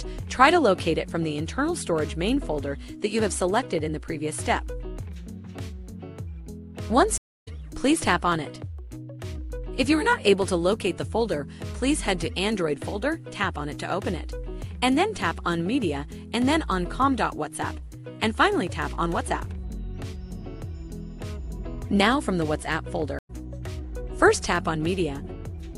try to locate it from the internal storage main folder that you have selected in the previous step. Once please tap on it. If you are not able to locate the folder, please head to Android folder, tap on it to open it, and then tap on Media, and then on com.whatsapp, and finally tap on WhatsApp. Now from the WhatsApp folder. First tap on Media,